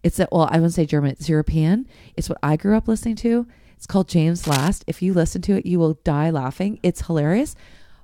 It's a, well, I wouldn't say German, it's European. It's what I grew up listening to. It's called James Last. If you listen to it, you will die laughing. It's hilarious.